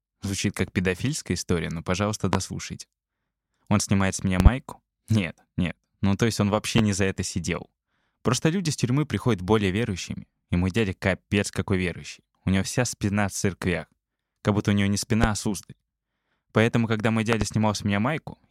Звучит как педофильская история, но, пожалуйста, дослушайте. Он снимает с меня майку? Нет, нет. Ну, то есть он вообще не за это сидел. Просто люди с тюрьмы приходят более верующими. И мой дядя капец какой верующий. У него вся спина в церквях. Как будто у него не спина, а суслы. Поэтому, когда мой дядя снимал с меня майку,